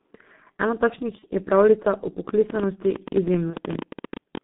Ena takšnih je pravljica o poklicanosti, izjemnosti.